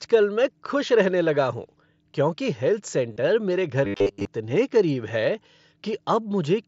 आजकल मैं खुश रहने लगा हूँ, क्योंकि हेल्थ सेंटर मेरे घर के इतने करीब है कि अब मुझे